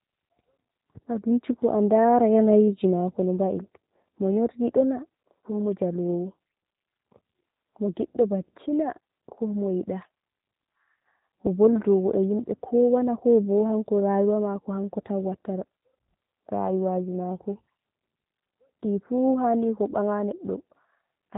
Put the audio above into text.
a bincike a ndara yanayi ji mako no ba'i mo nyori ɗo na? ko mo jalowo? mo giɗɗo bacci na? ko mo yiɗa? Mo boldowo e yimɓe kowa na? ko bo hanko rayuwa mako hanko tan watta ra- rayuwaji mako? difu hani ko ɓaga neɗɗo